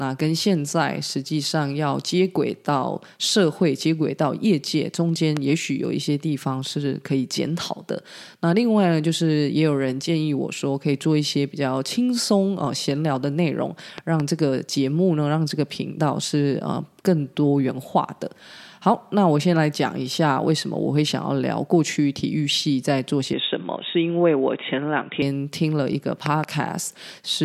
那跟现在实际上要接轨到社会、接轨到业界中间，也许有一些地方是可以检讨的。那另外呢，就是也有人建议我说，可以做一些比较轻松呃、闲聊的内容，让这个节目呢，让这个频道是呃更多元化的。好，那我先来讲一下为什么我会想要聊过去体育系在做些什么，是因为我前两天听了一个 podcast，